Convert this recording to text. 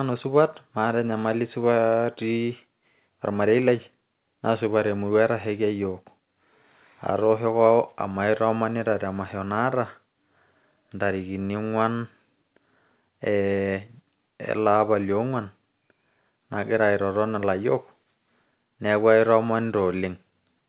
supat maata enyamali isupati olmare lai naasupat emurua etashaikia yiook aatooshoko amu aitoomonita te masho naata ntarikini ong'uan e ele apa liong'uan nagira aitoton ilayiok neeku aitoomonita oleng